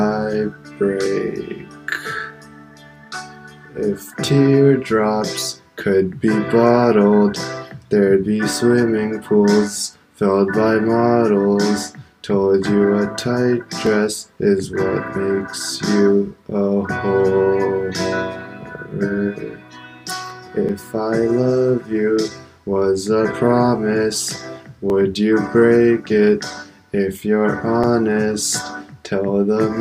I break. If teardrops could be bottled, there'd be swimming pools filled by models. Told you a tight dress is what makes you a whore. If I love you was a promise, would you break it if you're honest? Tell the